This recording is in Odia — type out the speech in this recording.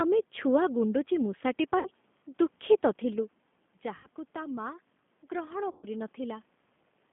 ଆମେ ଛୁଆ ଗୁଣ୍ଡୁଚି ମୂଷାଟି ପାଇଁ ଦୁଃଖିତ ଥିଲୁ ଯାହାକୁ ତା' ମାଆ ଗ୍ରହଣ କରିନଥିଲା।